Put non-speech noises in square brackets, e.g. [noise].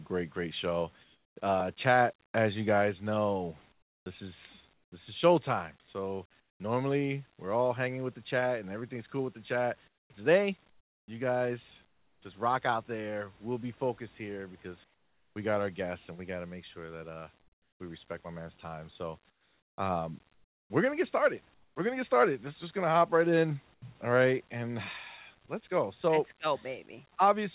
great, great show. Uh, chat, as you guys know, this is this is showtime. So normally we're all hanging with the chat and everything's cool with the chat. But today, you guys just rock out there. We'll be focused here because we got our guests and we got to make sure that uh we respect my man's time. So um we're gonna get started. We're gonna get started. This is just gonna hop right in. All right, and [sighs] let's go. So let's go, baby. Obviously,